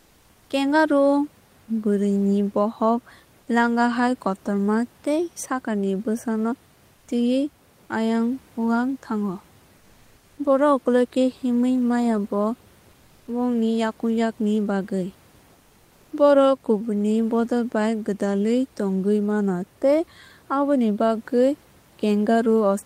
Kangaroo bwrwui ni bohog langa hai kotorma tei sakni bwsa no tuiyo ayang uwang thangfru. Bohrok ukulwlog khe himui maya bo bongni yakung yak ni bagwui. Bohrok kubuni bodol bai gwdalui tongoi mano tei abonibagwui kangaroo